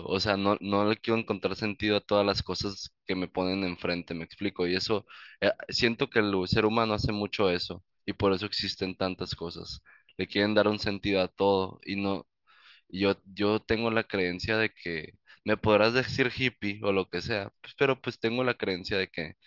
O sea, no, no le quiero encontrar sentido a todas las cosas que me ponen enfrente, me explico. Y eso, eh, siento que el ser humano hace mucho eso y por eso existen tantas cosas. Le quieren dar un sentido a todo y no, y yo, yo tengo la creencia de que me podrás decir hippie o lo que sea, pues, pero pues tengo la creencia de que